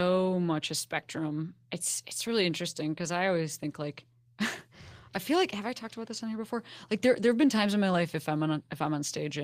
so much a spectrum. It's it's really interesting because I always think like I feel like have I talked about this on here before? Like there there have been times in my life if I'm on if I'm on stage